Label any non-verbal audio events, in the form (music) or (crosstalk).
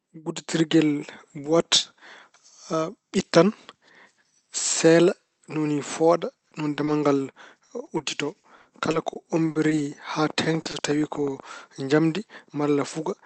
Gudditorgel buwat (hesitation) ɓittan, seela ni woni fooɗa, ni woni damal ngal uddito. Kala ko ommbori haa teeŋti so tawi ko njamndi walla fuga